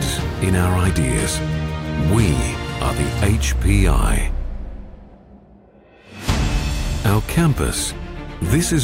and in our ideas. We are the HPI. Our campus this is